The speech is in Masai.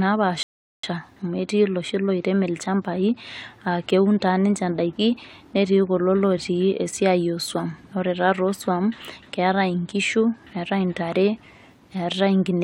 naapasha. amu etii iloshon loirem, ilchampai, aa keun taa ninche daiki, netii, kulo lotii esiai oosuam. ore taa to suam, eetae nkishu eetae ntare, eetae